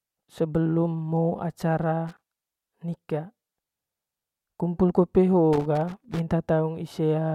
sebelum mo acara nika kumpul kope hoo ga betnta taung ise